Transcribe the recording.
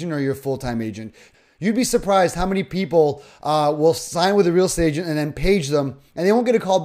or are you a full time agent? You'd be surprised how many people uh, will sign with a real estate agent and then page them, and they won't get a call